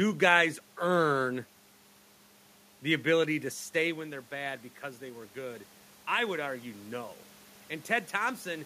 do guys earn the ability to stay when they're bad because they were good? I would argue no. And Ted Thompson